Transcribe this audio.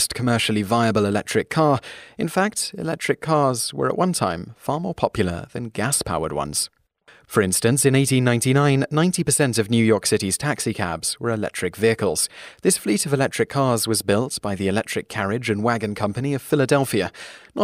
commercially viable electric car, in fact, electric cars were at one time far more popular than gas powered ones. For instance, in 1899, 90% of New York City's taxicabs were electric vehicles. This fleet of electric cars was built by the Electric Carriage and Wagon Company of Philadelphia. Not